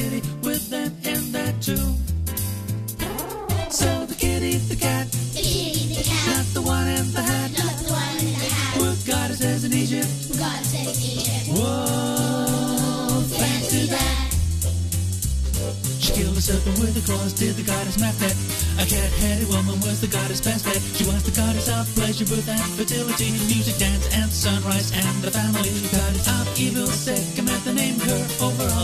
kitty with them in that tomb. Egypt. We're to take Egypt. Whoa, fancy that. She killed a and with the claws did the goddess map that. A cat-headed woman was the goddess Bastet. She was the goddess of pleasure, birth and fertility, music, dance, and sunrise, and the family. Goddess of evil, sick, command the name her. Over